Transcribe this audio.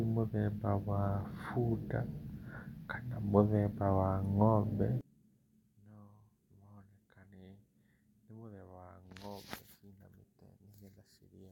mũthemba wa bunda, kana mũthemba wa ng'ombe, no nĩmaroneka nĩĩ, nĩ mũthemba wa ng'ombe cinamĩte nĩgetha cirĩe